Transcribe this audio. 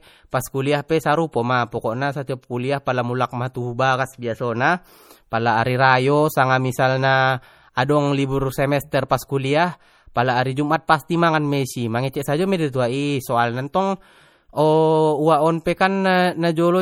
pas kuliah pe sarupo ma pokokna satiop kuliah pala mulak ma tu bagas biasona pala ari rayo sanga misalna adong libur semester pas kuliah pala ari jumat pasti mangan me i si mengecek sajo mei dot uwak i soalna ntong uwak on pe kan na-najolo